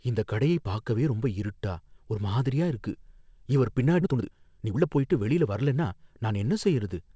இந்தக் கடையைப் பாக்கவே ரொம்ப இருட்டா ஒரு மாதிரியா இருக்கு, இவர் பின்னாடியே தோணுது. நீ உள்ள போயிட்டு வெளியில வரலன்னா நான் என்ன செய்யறது ?